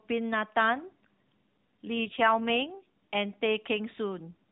Gopinathan Lee Chiaw Meng and Tay Kheng Soon